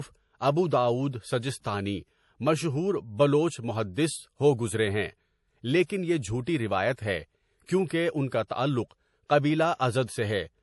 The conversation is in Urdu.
ف ابوداؤد سجستانى مشهور بلوچ محدث هو گزرے ہین لیکن یہ جھوٹی روایت ہے کیوں کہ ان کا تعلق قبیلہ ازد سے ہے